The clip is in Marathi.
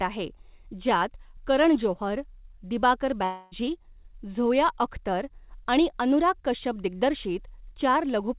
आहे, ज्यात करण जोहर, दिबाकर बॅनर्जी, झोया अख्तर आणि अनुराग कश्यप दिग्दर्शित चार